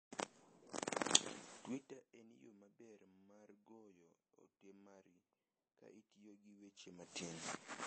Twitter en yo maber mar goyo ote mari ka itiyo gi weche matin.